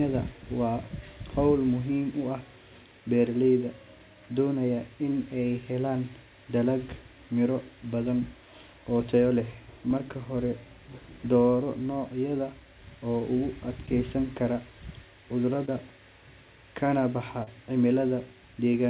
waa hawl muhiim u ah beeraleyda doonaya in ay helaan dalag miro badan oo tayo leh. Marka hore, dooro nooc yaanyo oo u adkeysan kara cudurrada kana baxa cimilada deegaanka.